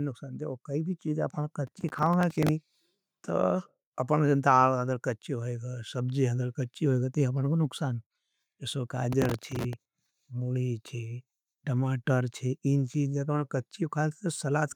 नुक्सान देवा, कई भी चीज़ा अपना कच्ची खाओंगा के नहीं, तो अपना दाल अधर कच्ची होईगा, सबजी अधर कच्ची होईगा, ते अपना का नुक्सान। अपना कच्ची खाओंगा के नहीं, तो अपना दाल अधर कच्ची होईगा। ते अपना कच्ची खाओंगा